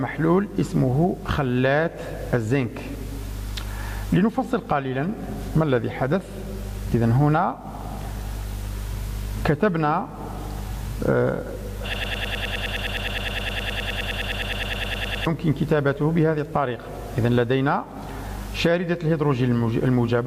محلول اسمه خلات الزنك لنفصل قليلا ما الذي حدث إذا هنا كتبنا آه، حمض يمكن كتابته بهذه الطريقة إذا لدينا شاردة الهيدروجين الموجبة